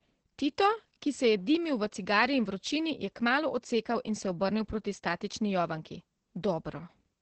Tito, ki se je dimil v cigari in vročini, je kmalu odsekal in se obrnil proti statični Jovanki: 'Dobro.